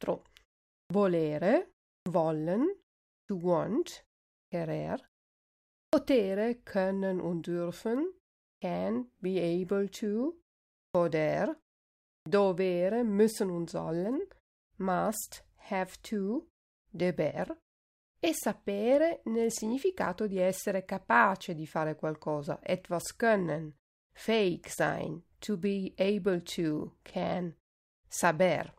Volere, wollen, to want, querer, potere, können und dürfen, can, be able to, poder, dovere, müssen und sollen, must, have to, deber, e sapere nel significato di essere capace di fare qualcosa, etwas können, fake sein, to be able to, can, saber.